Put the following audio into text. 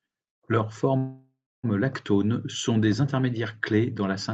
Leur formes lactones sont des intermédiaires-clés dans la